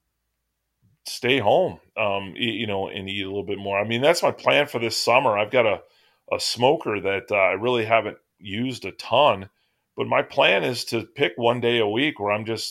stay home, um, you know, and eat a little bit more. I mean, that's my plan for this summer. I've got a, a smoker that uh, I really haven't used a ton, but my plan is to pick one day a week where I'm just,